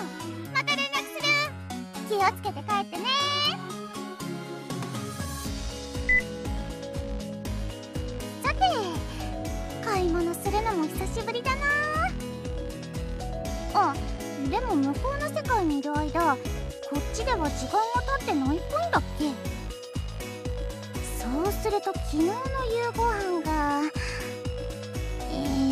うんまた連絡する気をつけて帰ってねさて買い物するのも久しぶりだなあでも向こうの世界にいる間こっちでは時間が経ってないっぽいんだっけそうすると昨日の夕ご飯がえ